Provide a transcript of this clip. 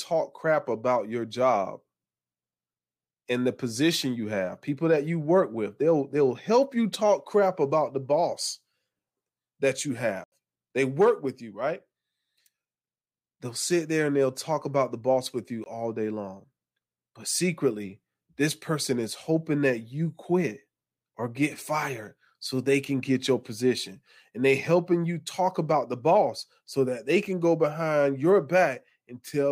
talk crap about your job and the position you have, people that you work with, they'll they'll help you talk crap about the boss that you have. They work with you, right? They'll sit there and they'll talk about the boss with you all day long. But secretly, this person is hoping that you quit or get fired so they can get your position. And they helping you talk about the boss so that they can go behind your back and tell